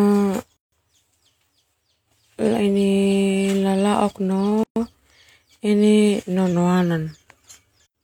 Lebih lalaok no ini nonoana.